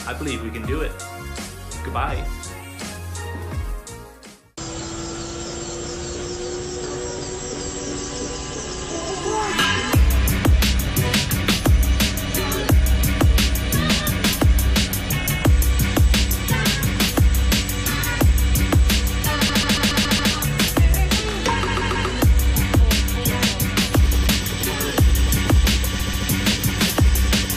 I believe we can do it. Goodbye.